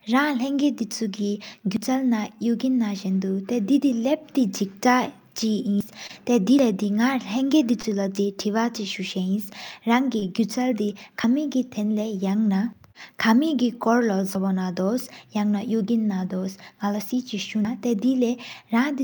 རང་ལང་དིཆུ་གི་གུཨ་ན་ཡོགེན། ནཉ་སྡུ་ཏའ་དི་ལབ་ཏི་ཟིག་ཏ་ཆི་ཨིནས། ཏའ་དེ་ལེ་དི་ནག་ལང་དིཆུ་ལོ། ཐེའ་བ་ཕྱིག་སུ་སཱ་ཨིན་གརི་གུཨ་དི། ཁམི་གི་ཐེན་ན་ཡང་ན་ཀམི་གི་སོ་ལོ། ཟོོ་པོ་ནང་ཟོས་ཡ་ན་ཡཀ་ཀི་ན་མཇའ་ན། ནག་མདོག་གཅིག་སུ་ན་ཏ་དེ་ལ།